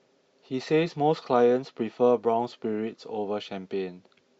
he says most clients prefer brown spirits over champagne